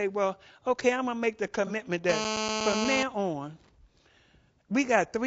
well, okay, I'm gonna make the commitment that from now on, we got three